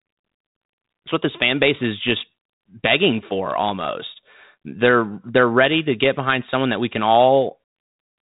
that's what this fan base is just begging for almost. They're they're ready to get behind someone that we can all